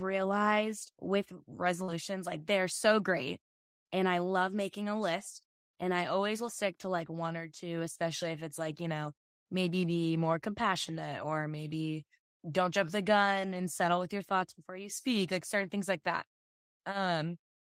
realized with resolutions like they're so great and I love making a list and I always will stick to like one or two, especially if it's like, you know, maybe be more compassionate or maybe don't jump the gun and settle with your thoughts before you speak, like certain things like that. Um,